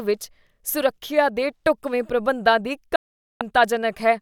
ਵਿੱਚ ਸੁਰੱਖਿਆ ਦੇ ਢੁੱਕਵੇਂ ਪ੍ਰਬੰਧਾਂ ਦੀ ਚਿੰਤਾਜਨਕ ਹੈ।